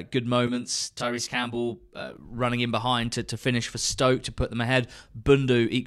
good moments. Tyrese Campbell uh, running in behind to, to finish for Stoke to put them ahead. Bundu